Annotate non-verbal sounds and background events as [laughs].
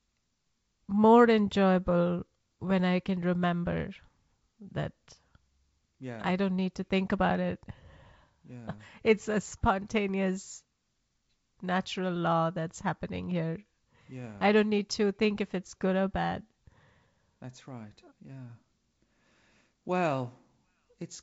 more enjoyable when I can remember that yeah. I don't need to think about it. Yeah. [laughs] it's a spontaneous natural law that's happening here. Yeah. I don't need to think if it's good or bad. That's right. Yeah. Well, it's